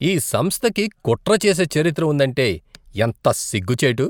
ఈ సంస్థకి కుట్ర చేసే చరిత్ర ఉందంటే ఎంత సిగ్గుచేటు!